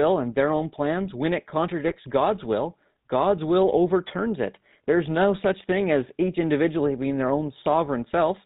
will and their own plans, when it contradicts God's will, God's will overturns it. There's no such thing as each individually being their own sovereign self.